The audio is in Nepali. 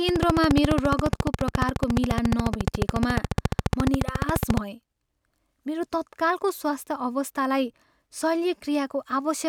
केन्द्रमा मेरो रगतको प्रकारको मिलान नभेटिएकोमा म निराश भएँ। मेरो तत्कालको स्वास्थ्य अवस्थालाई शल्यक्रियाको आवश्यकता